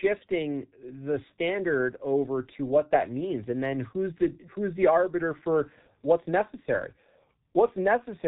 shifting the standard over to what that means, and then who's the who's the arbiter for what's necessary? What's necessary